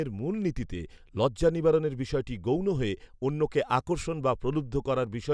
মূলনীতিতে লজ্জা নিবারণের বিষয়টি গৌণ হয়ে অন্যকে আকর্ষণ বা প্রলুব্ধ করার